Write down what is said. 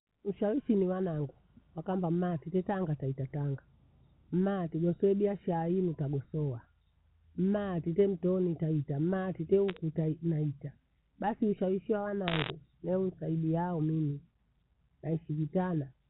Weshawishi ni wanangu, wakamba maa tutetanga taita tanga. Maa tujesaidia shaii utagosoa, maa tutenito nitaita, maa tutei tutaa inaitaa. Basi ushawishi wa wanagu wanisaidia hoo mimi naishi vitana.